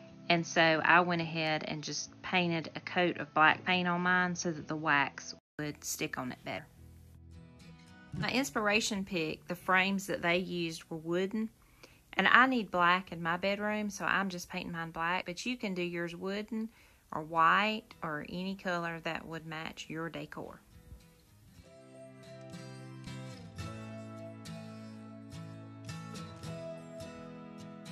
and so I went ahead and just painted a coat of black paint on mine so that the wax would stick on it better. My inspiration pick, the frames that they used were wooden and I need black in my bedroom, so I'm just painting mine black, but you can do yours wooden or white or any color that would match your decor.